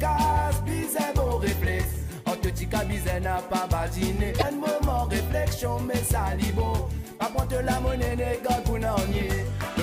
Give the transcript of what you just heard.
casse, bizarre bon réflexe. On te dit qu'à bizarre n'a pas Un moment réflexion, mais salivon. Pas de la monnaie, God pour l'ornier. Le